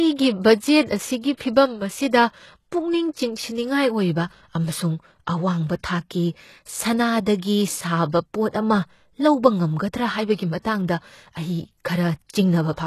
ꯑꯩꯒꯤ ꯕꯖꯦꯠ ꯑꯁꯤꯒꯤ ꯐꯤꯚꯝ ꯑꯁꯤꯗ, ꯄꯨꯛꯅꯤꯡ ꯆꯤꯡꯁꯤꯟꯅꯤꯡꯉꯥꯏ ꯑꯣꯏꯕ ꯑꯃꯁꯨꯡ ꯑꯋꯥꯡꯕ ꯊꯥꯛꯀꯤ ꯁꯅꯥꯗꯒꯤ ꯁꯥꯕ ꯄꯣꯠ ꯑꯃ ꯂꯧꯕ ꯉꯝꯒꯗ꯭ꯔꯥ ꯍꯥꯏꯕꯒꯤ ꯃꯇꯥꯡꯗ ꯑꯩ ꯈꯔ ꯆꯤꯡꯅꯕ